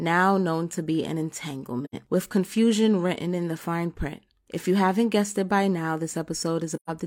now known to be an entanglement, with confusion written in the fine print. If you haven't guessed it by now, this episode is about the